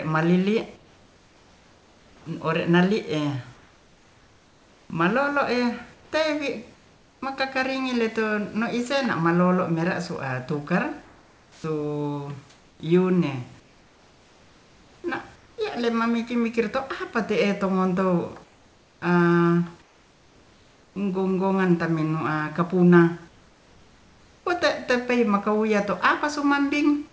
malili ore nali malolo e tewi makakaringin le to ne ise na malolo mera su atu ka su yuno na ya mamikir mikir to apa te'e tomon towo gonggongan tani a kapuna kote tepei makauya to apa so man ding